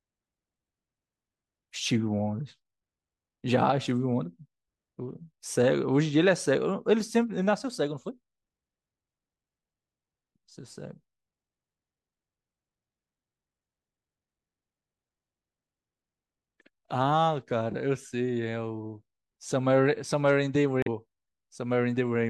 Steve Wonder. Já, Steve Wonder. pô, Cego. Hoje em dia ele é cego. Ele sempre ele nasceu cego, não foi? Nasceu cego. Ah, cara, eu sei. É o Somewhere, Somewhere in the Rainbow. Somewhere in the Rainbow,